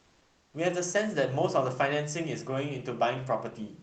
we have the sense that most of the financing is going into buying property